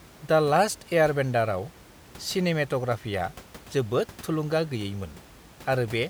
"दा लास्ट एयारबेन्डार"आव सिनेमेट'ग्राफीया जोबोद थुलुंगा गैयैमोन आरो बे